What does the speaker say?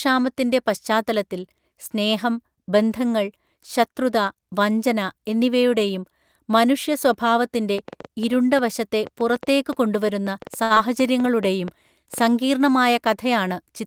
ജലക്ഷാമത്തിൻ്റെ പശ്ചാത്തലത്തിൽ സ്നേഹം, ബന്ധങ്ങൾ, ശത്രുത, വഞ്ചന എന്നിവയുടെയും മനുഷ്യ സ്വഭാവത്തിൻ്റെ ഇരുണ്ട വശത്തെ പുറത്തേക്ക് കൊണ്ടുവരുന്ന സാഹചര്യങ്ങളുടെയും സങ്കീർണ്ണമായ കഥയാണ്